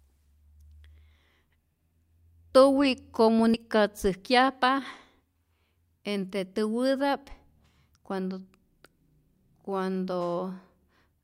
Tuwi' comunicatzäjkyajpa entre täwäta'p, cuando cuando